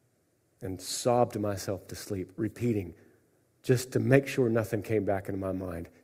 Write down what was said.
and sobbed myself to sleep, repeating, just to make sure nothing came back into my mind